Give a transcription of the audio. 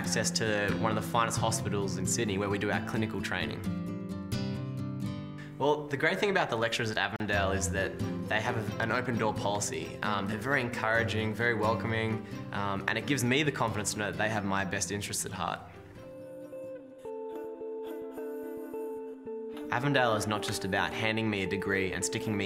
access to one of the finest hospitals in Sydney, where we do our clinical training. Well, the great thing about the lecturers at Avondale is that they have an open door policy. Um, they're very encouraging, very welcoming, um, and it gives me the confidence to know that they have my best interests at heart. Avondale is not just about handing me a degree and sticking me